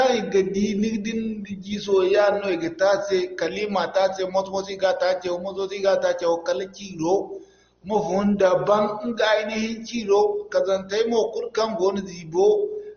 i ga di ni ga di da ni na jii sooye yadin no i ga te a se kala i ma taa cewa moso-moso i ga taa cewa moso-moso i ga taa cewa kala ciiro ma fun dabam. Ɲga aynihi ciiro kazantay mo kulu kaŋ goono ziibo